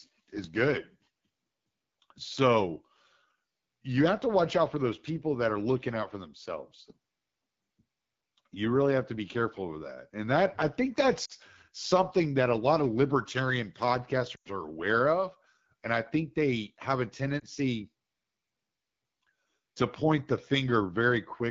is good. So you have to watch out for those people that are looking out for themselves. You really have to be careful with that. And that I think that's something that a lot of libertarian podcasters are aware of and I think they have a tendency to point the finger very